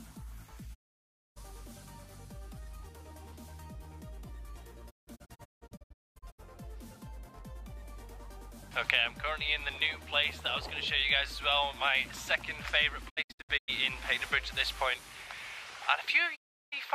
Okay, I'm currently in the new place that I was going to show you guys as well. My second favourite place to be in Pateley Bridge at this point. And a few of may